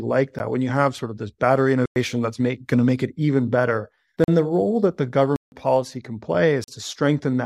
like that, when you have sort of this battery innovation that's going to make it even better, then the role that the government policy can play is to strengthen